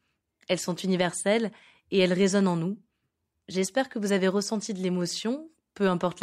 Elles sont universelles et elles résonnent en nous. J'espère que vous avez ressenti de l'émotion, peu importe